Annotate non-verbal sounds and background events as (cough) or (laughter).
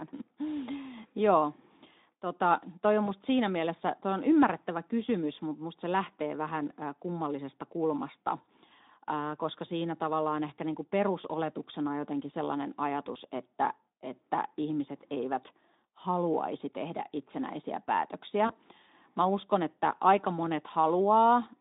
(laughs) Joo, Tota, toi on musta siinä mielessä, toi on ymmärrettävä kysymys, mutta musta se lähtee vähän äh, kummallisesta kulmasta, äh, koska siinä tavallaan ehkä niinku perusoletuksena jotenkin sellainen ajatus, että, että ihmiset eivät – haluaisi tehdä itsenäisiä päätöksiä. Mä uskon, että aika monet haluaa,